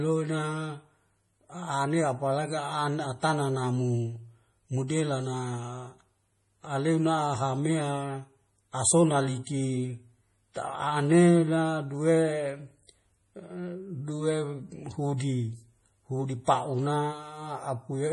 loena a nia apalage an atana na mu mudela na aleona hamea asona liki ta; aaneda duwe e duwe hudi hudi pa'una apuye